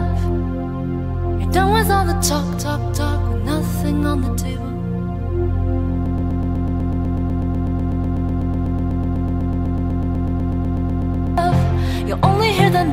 above. You'll only hear the